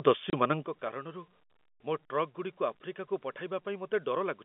ଜଳଦସ୍ୟୁମାନଙ୍କ କାରଣରୁ ମୋ ଟ୍ରକ୍‌ଗୁଡ଼ିକୁ ଆଫ୍ରିକାକୁ ପଠାଇବା ପାଇଁ ମୋତେ ଡର ଲାଗୁଛି।